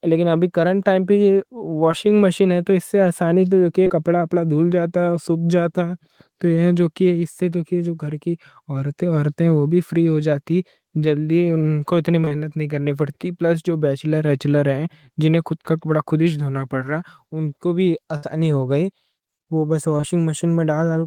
لیکن ابھی کرنٹ ٹائم پہ واشنگ مشین ہے، تو اس سے آسانی، کپڑا اپنا دھل جاتا، سُک جاتا تو یہ جو کیے، اس سے جو گھر کی عورتیں عورتیں وہ بھی فری ہو جاتی، جلدی ان کو اتنی محنت نہیں کرنے پڑتی پلس جو بیچلر ریچلر ہیں جنھیں خود کا کپڑا خود دھونا پڑ رہا، ان کو بھی آسانی ہو گئی وہ بس واشنگ مشین میں ڈال،